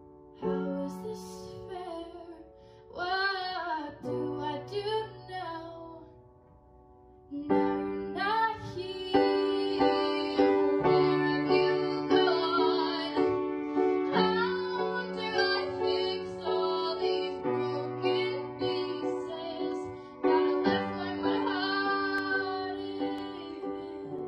No.